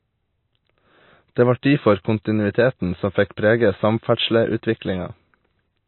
Det vart difor kontinuiteten som fekk prege samferdsleutviklinga.